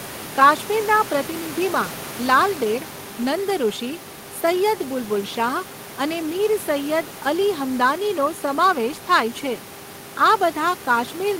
કાશ્મીરના પ્રતિનિધિમાં લાલદેડ, નંદઋષિ, સૈયદ બુલબુલ શાહ, અને મીર સૈયદ અલી હમદાનીનો સમાવેશ થાય છે. આ બધા કાશ્મીરની